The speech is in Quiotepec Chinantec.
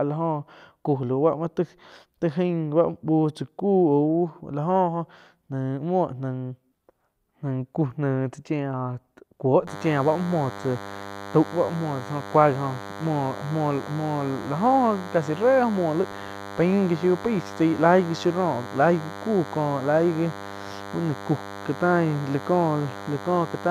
la jó ku la ba muo taig, taig aib áh uh tsá ku aú lá oh jo nain muoh nain, nain ku nain tsá chía cuo ts chiá bá muoh muoh tsá tau ba mouh tsá cúa gi oh cua gi muo-muo la oh casi ré muo lai pain gi shiu pai shiu tsai laig gi shiu roh laig gi ku kó laig gi bu no ku ka tain la kó ká